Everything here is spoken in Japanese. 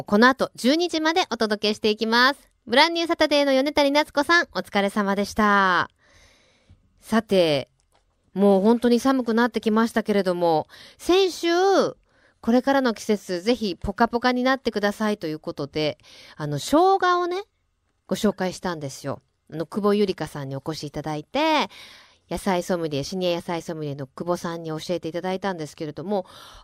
この後12時までお届けしていきますブランニューサタデーの米谷夏子さんお疲れ様でしたさてもう本当に寒くなってきましたけれども先週これからの季節ぜひポカポカになってくださいということであの生姜をねご紹介したんですよ。あの、久保ゆりかさんにお越しいただいて、野菜ソムリエ、シニア野菜ソムリエの久保さんに教えていただいたんですけれども、